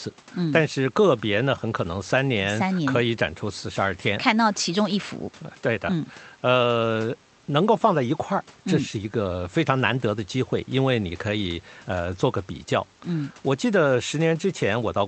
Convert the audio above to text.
次，但是个别呢，很可能三年可以展出四十二天，看到其中一幅。对的，呃。能够放在一块儿，这是一个非常难得的机会，因为你可以呃做个比较。嗯，我记得十年之前我到